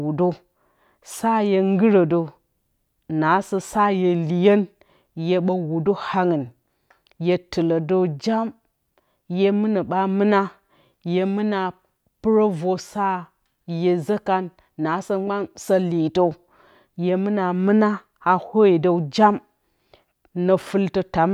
wudǝ sa hye mgɨrǝdǝnasǝ sa hye liyen hyeɓǝ whudǝ hangɨn hye tɨlǝ dǝ jam hye mɨnǝ ɓa mɨna hye mɨna pɨrǝ vǝr sa hye zǝkan nasǝ mgban sǝ litǝ hye mɨna mɨna ha whodǝw jam nǝ fɨltǝ tamdǝ